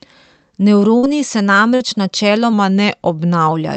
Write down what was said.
Nevroni se namreč načeloma ne obnavljajo.